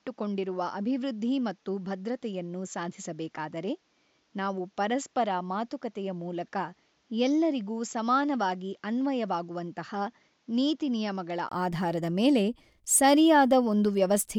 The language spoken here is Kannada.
ಇಟ್ಟುಕೊಂಡಿರುವ ಅಭಿವೃದ್ಧಿ ಮತ್ತು ಭದ್ರತೆಯನ್ನು ಸಾಧಿಸಬೇಕಾದರೆ, ನಾವು ಪರಸ್ಪರ ಮಾತುಕತೆಯ ಮೂಲಕ ಎಲ್ಲರಿಗೂ ಸಮಾನವಾಗಿ ಅನ್ವಯವಾಗುವಂತಹ ನೀತಿನಿಯಮಗಳ ಆಧಾರದ ಮೇಲೆ ಸರಿಯಾದ ಒಂದು ವ್ಯವಸ್ಥೆಯನ್ನು